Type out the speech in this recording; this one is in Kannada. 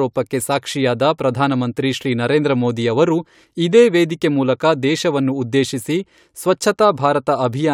ಸಮಾರೋಪಕ್ಕೆ ಸಾಕ್ಷಿಯಾದ ಪ್ರಧಾನಮಂತ್ರಿ ಶ್ರೀ ನರೇಂದ್ರ ಮೋದಿ ಅವರು ಇದೇ ವೇದಿಕೆ ಮೂಲಕ ದೇಶವನ್ನು ಉದ್ದೇಶಿಸಿ ಸ್ವಚ್ಛತಾ ಭಾರತ ಅಭಿಯಾನದ